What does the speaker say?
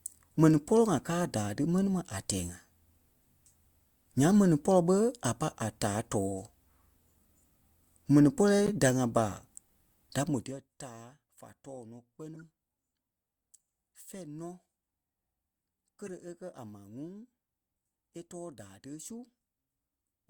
mɛni pɔlɔ ŋai káa daai di mɛni mai a tɛɛ-ŋa. Nyaŋ mɛni pɔlɔ ɓé a pa a taa tɔɔ. Mɛni pɔlɔ da ŋai ɓa da mò díyɛɛ taa fá tɔɔ nɔ kpɛ́ni fɛ̂ɛ nɔ kele a kɛ̀ a maa ŋuŋ é tɔɔ daai ti su